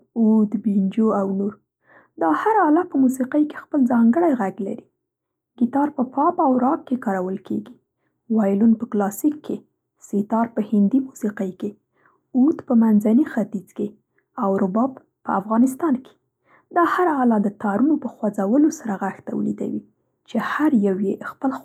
عود، بینجو او نور. دا هره آله په موسیقۍ کې خپل ځانګړی غږ لري. ګیتار په پاپ او راګ کې کارول کیږي، وایلن په کلاسیک کې، سیټار په هندي موسیقۍ کې، عود په منځني ختیځ کې او رباب په افغانستان کې. دا هره آله د تارونو په خوځولو سره غږ تولیدوي چې هر یو یې خپل